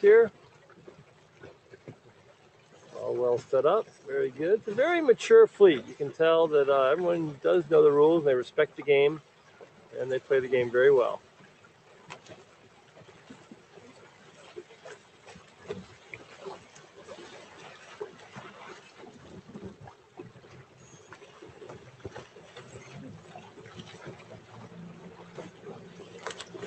here. All well set up, very good. It's a very mature fleet. You can tell that uh, everyone does know the rules, and they respect the game, and they play the game very well.